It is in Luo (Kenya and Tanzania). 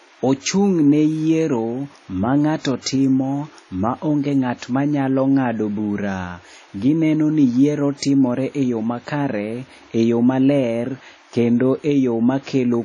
Ochung' ne yiero ma ng'ato timo maonge ng'at manyalo ng'ado bura. Gineno ni yiero timore eyo makare eyo maler kendo eyo makelo